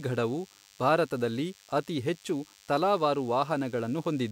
ಚಂಡೀಗಢವು, ಭಾರತದಲ್ಲಿ ಅತಿ ಹೆಚ್ಚು ತಲಾವಾರು ವಾಹನಗಳನ್ನು ಹೊಂದಿದೆ.